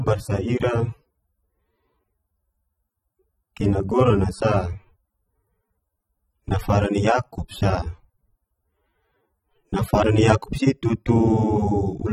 habar sa'ira kena goran'a sa nafara ni yakup sa, nafara ni yakup si tutu